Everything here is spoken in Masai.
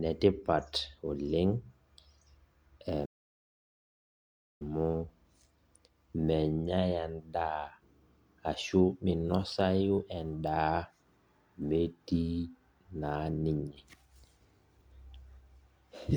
enetipat oleng ena amu mmenyae en`daa ashu iminosayu en`daa naa metii naa ninye.